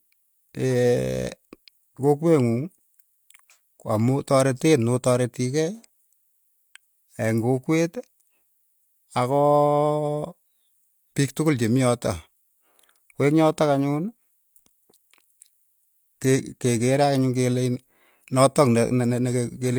kokwet ng'ung amu toreteet no toretii kei eng' kokwet akoo piik tokol che mii yotok, ko eng' yotok anyun, ke- kegeere anyun kele iin, notok ne- ne--ne